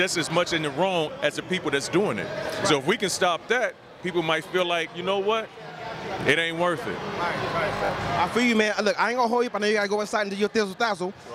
just as much in the wrong as the people that's doing it. Right. So if we can stop that, people might feel like, you know what? It ain't worth it. I feel you, man. Look, I ain't gonna hold you up. I know you gotta go inside and do your thizzle thazzle. Bro.